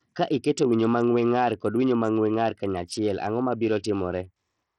Ka iketo winyo ma ng�we ng�ar kod winyo ma ng�we ng�ar kanyachiel, ang�o ma biro timore?